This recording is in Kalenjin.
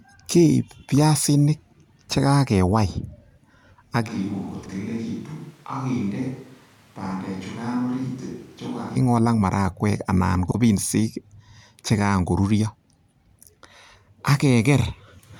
keib biasinik che kagewai ak kiun kotililigitun ak kiinde bandechukan orit che kogaki ng'ol ak marakwek anan ko binsik che karan koruruyo ak keger